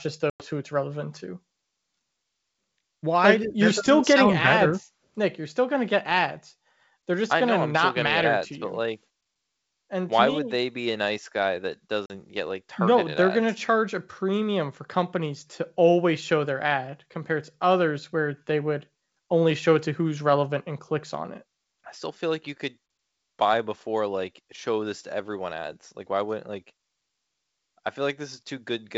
just those who it's relevant to. Why like, you're still getting ads, better. Nick? You're still gonna get ads. They're just gonna not gonna matter ads, to you. But like, and why me, would they be a nice guy that doesn't get like targeted? No, they're gonna charge a premium for companies to always show their ad compared to others where they would only show it to who's relevant and clicks on it. I still feel like you could buy before like show this to everyone ads. Like why wouldn't like I feel like this is too good